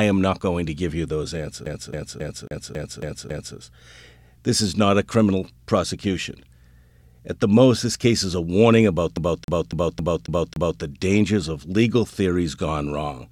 am not going to give you those answers. This is not a criminal prosecution. At the most, this case is a warning about the dangers of legal theories gone wrong,